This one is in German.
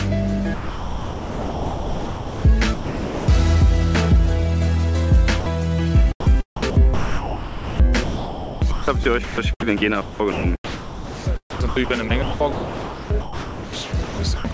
Was habt ihr euch für das Spiel in Jena vorgenommen? Wir haben uns natürlich eine Menge vorgenommen. Das ist im